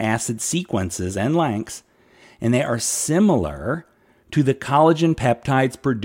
acid sequences and lengths, and they are similar to the collagen peptides